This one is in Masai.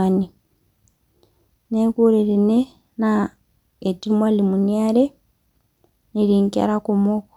Neeku ore tene etii irmalimuni aare netii inkera kumok